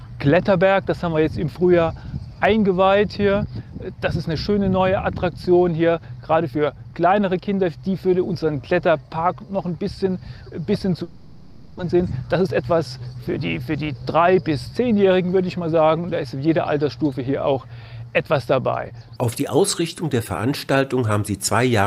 Kletterberg. Das haben wir jetzt im Frühjahr eingeweiht hier das ist eine schöne neue Attraktion hier, gerade für kleinere Kinder, die für unseren Kletterpark noch ein bisschen, bisschen zu sind. Das ist etwas für die, für die 3- bis 10-Jährigen, würde ich mal sagen. Da ist jede Altersstufe hier auch etwas dabei. Auf die Ausrichtung der Veranstaltung haben Sie zwei Jahre